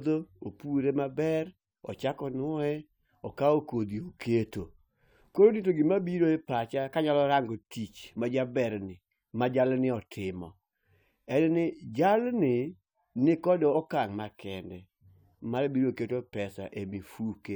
opure maber, ochako onuoye okawo kothi oketo, koro rito gimabiro e pacha kanyalo rango' tich majabernie ma jalni otimo en ni jalni nikod okang' makende ma biro keto pesa e mifuke,